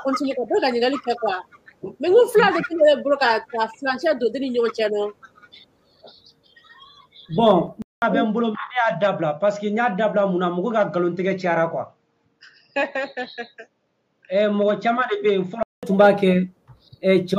continuer ka bɛɛ ka ɲininkali kɛ quoi mais n ko fila de kelen bɛ bolo ka ka furancɛ don den ni ɲɔgɔn cɛ nɔ. bon mun a bɛ n bolo ne y'a dabila parce que n y'a dabila mun na mɔgɔ ka nkalon tigɛ cayara quoi. ɛɛ eh, mɔgɔ caman de bɛ yen fɔlɔ ne tun b'a kɛ ɛɛ eh,